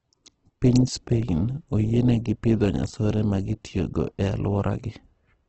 Piny spain, oyienegi pidho nyasore ma gitiyogo e aluoragi.